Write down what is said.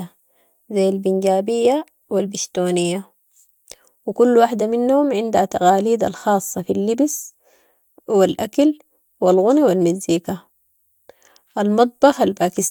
زي البنجابية و البشتونية و كل واحدة منهم عندها تقاليدها الخاصة، في اللبس و الاكل و الغنا و المزيكا. المطبخ